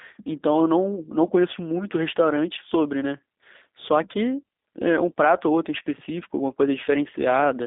Então eu não, não conheço muito restaurante sobre, né? Só que é, um prato ou outro em específico, alguma coisa diferenciada,